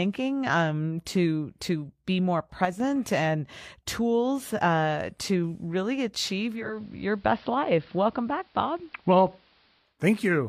thinking, um, to, to be more present and tools, uh, to really achieve your, your best life. Welcome back, Bob. Well, Thank you.